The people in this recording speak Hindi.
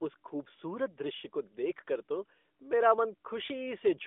उस खूबसूरत दृश्य को देखकर तो मेरा मन खुशी से